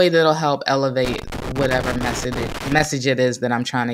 way that'll help elevate whatever message it, message it is that I'm trying to